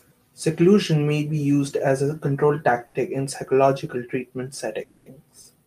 Seclusion may be used as a control tactic in psychological treatment settings.